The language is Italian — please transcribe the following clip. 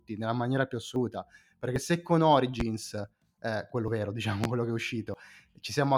nella maniera più assoluta, perché se con Origins eh, quello vero, diciamo, quello che è uscito. Ci siamo